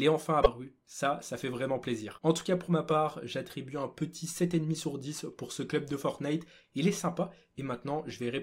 est enfin apparu. Ça, ça fait vraiment plaisir. En tout cas, pour ma part, j'attribue un petit 7,5 sur 10 pour ce club de Fortnite. Il est sympa, et maintenant, je vais